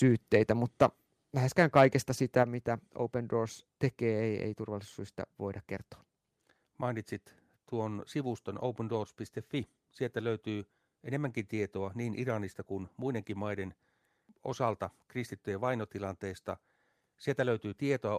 syytteitä, mutta läheskään kaikesta sitä, mitä Open Doors tekee, ei, ei turvallisuussyistä voida kertoa. Mainitsit tuon sivuston opendoors.fi. Sieltä löytyy enemmänkin tietoa niin Iranista kuin muidenkin maiden – osalta kristittyjen vainotilanteista. Sieltä löytyy tietoa